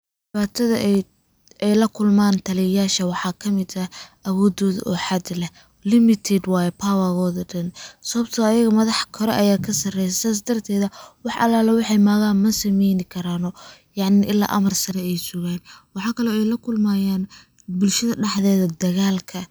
Dibatada ay lakulman taliyaysha waxaa kamid eh awodhodha oo xad le limited waye pawagodha dhan sababto ah ayaga madax kale kasareysah sidas darted wax alala wax ay magan masameyn karaan , yacni ila ay amar sare ay sugan. Waxaa kale ay lakulmanayan bulshada daxdedha dagalka,